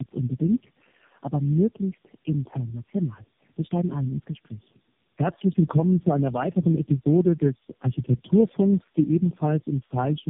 unbedingt, aber möglichst international. Wir steigen ein ins Gespräch. Herzlich willkommen zu einer weiteren Episode des Architekturfunks, die ebenfalls im Zeichen